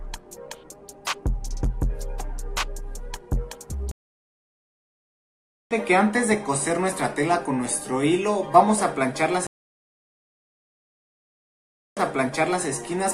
gente que antes de coser nuestra tela con nuestro hilo vamos a planchar las esquinas